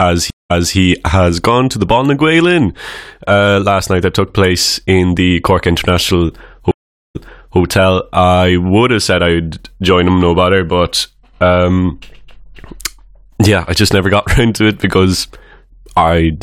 as he has gone to the Balnaguelin uh, last night that took place in the Cork International Hotel. I would have said I'd join him no better, but. Um, yeah, I just never got around to it because I